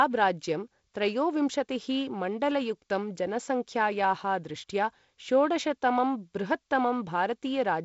राज्यं त्रयोविंशतिः मण्डलयुक्तं, जनसंख्यायाः दृष्ट्या षोडशतमं बृहत्तमं भारतीयराज्यं